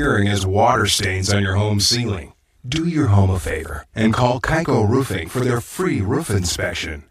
appearing as water stains on your home ceiling. Do your home a favor and call Kaiko Roofing for their free roof inspection.